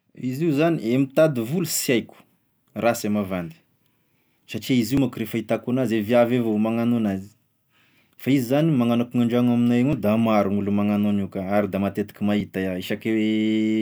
Izy io zany, i mitady volo sy haiko, rasy e mavandy, satria izy io manko re fahitako an'azy e viavy avao e magnano an'azy, fa izy zany magnano ako gn'andragno aminay ao da maro gn'olo magnano an'io ka ary da matetiky mahita iaho isaky